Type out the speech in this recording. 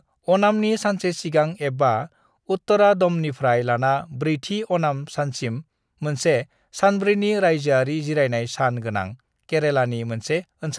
अणामनि सानसे सिगां एबा उत्तरादमनिफ्राय लाना ब्रैथि अणाम सानसिम मोनसे सानब्रैनि रायजोआरि जिरायनाय सान गोनां केरेलानि मोनसे